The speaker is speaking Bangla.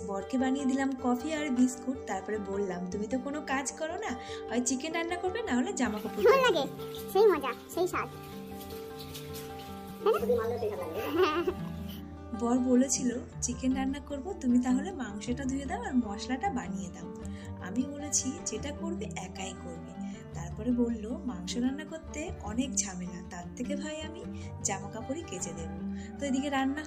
বরকে বানিয়ে দিলাম কফি আর বিস্কুট তারপরে বললাম তুমি তো কোনো কাজ করো না হয় চিকেন রান্না করবে না হলে জামা কাপড় লাগে সেই মজা সেই স্বাদ বর বলেছিল চিকেন রান্না করব তুমি তাহলে মাংসটা ধুয়ে দাও আর মশলাটা বানিয়ে দাও আমি বলেছি যেটা করবে একাই করবে তারপরে বলল মাংস রান্না করতে অনেক ঝামেলা তার থেকে ভাই আমি জামা কাপড়ই কেচে দেব তো এদিকে রান্না